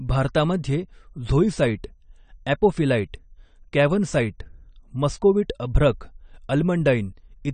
भारतामध्ये zoisite, apophyllite, cavansite, muscovite अभ्रक, almandine